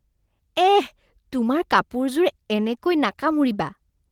এহ, তোমাৰ কাপোৰযোৰ এনেকৈ নাকামুৰিবা।